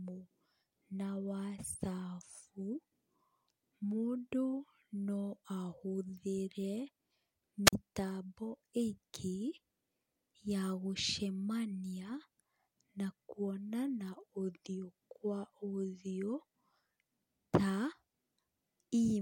na wacabu mũndũ no ahũthĩre mĩtambo iki ya gũcemania na kuonana ũthiũ kwa ũthiũ ta